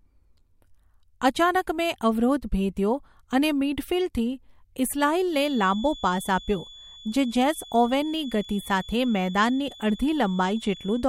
અચાનક મેં અવરોધ ભેદ્યો અને મિડફિલ્ડથી ઇસ્લાઇલને લાંબો પાસ આપ્યો, જે જેસ્સ ઓવેનની ગતિ સાથે મેદાનની અડધી લંબાઈ જેટલું